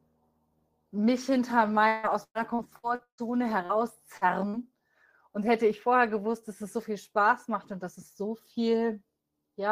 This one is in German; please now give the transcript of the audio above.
mich hinter meiner, aus meiner Komfortzone herauszerren und hätte ich vorher gewusst, dass es so viel Spaß macht und dass es so viel,